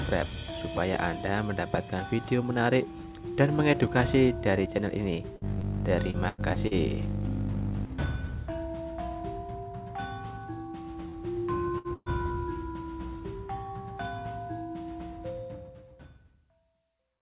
subscribe supaya Anda mendapatkan video menarik dan mengedukasi dari channel ini. Terima kasih.